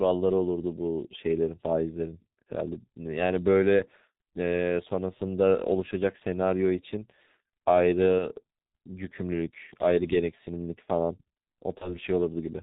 Kuralları olurdu bu şeylerin, faizlerin. Herhalde yani böyle e, sonrasında oluşacak senaryo için ayrı yükümlülük, ayrı gereksinimlik falan. O şey olurdu gibi.